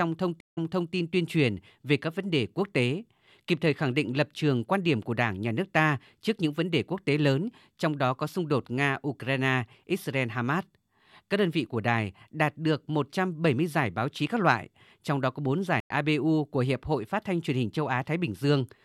trong thông tin tuyên truyền về các vấn đề quốc tế, kịp thời khẳng định lập trường quan điểm của Đảng, Nhà nước ta trước những vấn đề quốc tế lớn, trong đó có xung đột Nga-Ukraine, Israel-Hamas, các đơn vị của đài đạt được 170 giải báo chí các loại, trong đó có 4 giải ABU của Hiệp hội Phát thanh Truyền hình Châu Á Thái Bình Dương,